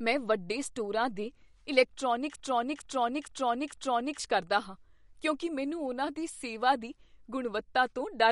ਮੈਂ ਵੱਡੇ ਸਟੋਰਾਂ 'ਤੇ ਇਲੈਕਟ੍ਰੋਨਿਕਸ ਕਰਦਾ ਹਾਂ ਕਿਉਂਕਿ ਮੈਨੂੰ ਉਨ੍ਹਾਂ ਦੀ ਸੇਵਾ ਦੀ ਗੁਣਵੱਤਾ ਤੋਂ ਡਰ